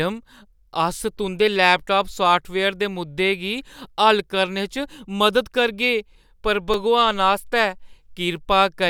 अस तुंʼदे laptop software दे मुद्दें गी हल करने च मदद करगे पर भगवान आस्तै, कृपा